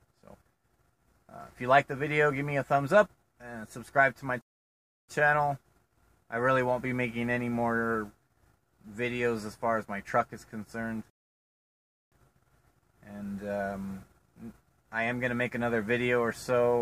So uh, if you like the video, give me a thumbs up and subscribe to my channel. I really won't be making any more videos as far as my truck is concerned. And um, I am going to make another video or so